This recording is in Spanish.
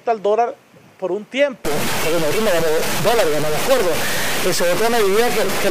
al dólar por un tiempo, porque nosotros no ganamos dólares, ganamos Córdoba. Esa es otra medida que, la